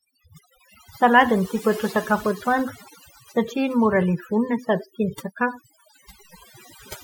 Salady no tiako atao sakafo atoandro satria iny mora levonina no sady tsindrin-tsakafo.